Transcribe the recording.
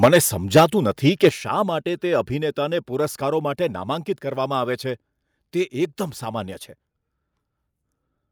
મને સમજાતું નથી કે શા માટે તે અભિનેતાને પુરસ્કારો માટે નામાંકિત કરવામાં આવે છે. તે એકદમ સામાન્ય છે.